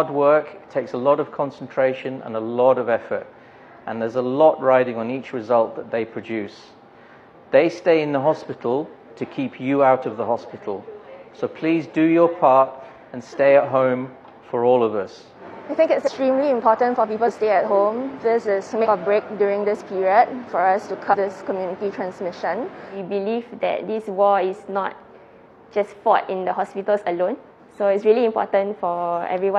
work, it takes a lot of concentration and a lot of effort and there's a lot riding on each result that they produce. They stay in the hospital to keep you out of the hospital. So please do your part and stay at home for all of us. I think it's extremely important for people stay at home. This is or break during this period for us to curb this community transmission. We believe that this war is not just fought in the hospitals alone. So it's really important for everyone